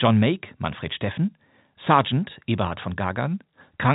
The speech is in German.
John Make, Manfred Steffen, Sergeant, Eberhard von Gagan,